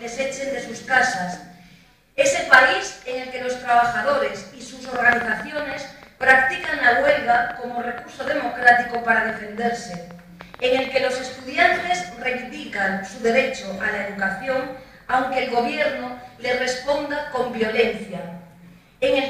les echen de sus casas. Ese país en el que los trabajadores y sus organizaciones practican la huelga como recurso democrático para defenderse, en el que los estudiantes reivindican su derecho a la educación aunque el gobierno le responda con violencia, en el